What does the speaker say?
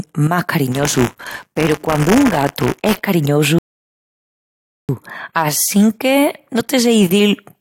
más cariñosus peru quandu un gatu es cariñosu assinque no te sé izil